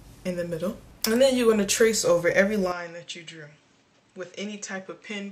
in the middle. And then you're gonna trace over every line that you drew with any type of pen,